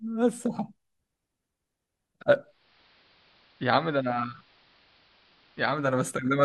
بس يا عم ده أنا يا عم ده أنا بستخدمها